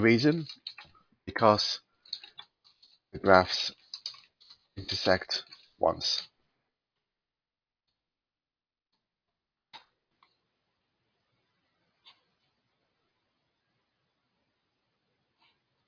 reason, because the graphs intersect once.